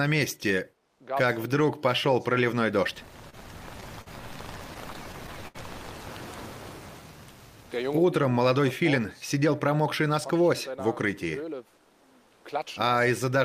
месте, как вдруг пошел проливной дождь. Утром молодой филин сидел промокший насквозь в укрытии, а из-за